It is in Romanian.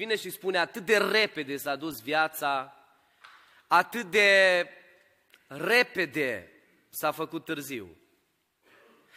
vine și spune atât de repede s-a dus viața, atât de repede s-a făcut târziu.